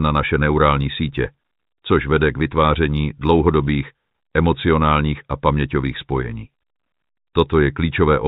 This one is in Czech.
na naše neurální sítě, což vede k vytváření dlouhodobých emocionálních a paměťových spojení. Toto je klíčové